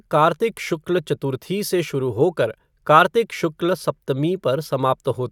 कार्तिक शुक्ल चतुर्थी से शुरू होकर कार्तिक शुक्ल सप्तमी पर समाप्त होता